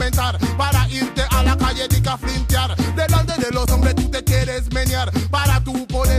aumentar para irte a la calle y flintear. Delante de los hombres tú te quieres menear para